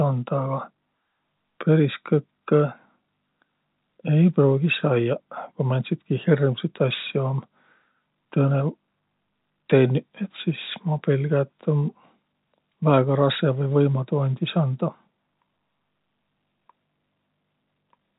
andaq, aga peris kõkkõ ei pruugiq saiaq. Ku määntsitki hirmsit asjo um tõõnõ tennüq, sis ma pelgä, et um väega rassõ vai võimadu andis andaq.